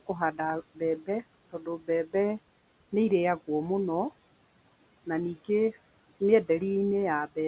kũhanda mbembe tondũ mbembe nĩirĩagwo mũno, na ningĩ mĩenderi-inĩ ya